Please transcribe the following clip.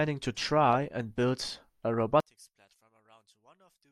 to try and build a robotics platform around one of those